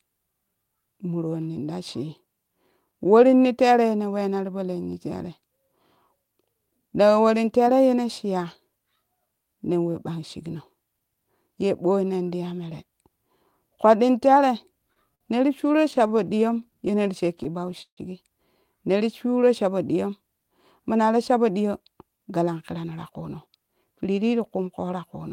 muronnin ta chi worinnitere yene wena tipo len nii tere newe worin terei ye ne chiya nen we ɓang shikno ye boi nendi ya mere ƙoɗɗin tere neri shuro shapo ɗiyom yene ti shekki ɓau shigi neri shuro shapo ɗiyom mana ta shapo ɗiyo galan kirano ta kun no piretri ti kum ƙota kun